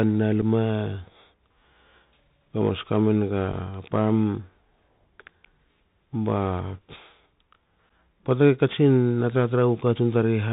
panna luma komas kamenga pam ba pota te katsin na tratra wu katun tar i